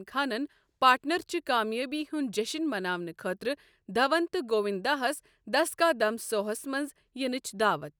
خانن 'پارٹنر' چہ کامیٲبی ہنٛد جیٚشنہٕ مناونہٕ خٲطرٕ دھون تہٕ گوونٛداہس، دس کا دم سوہس منٛز ینٕچ دعوت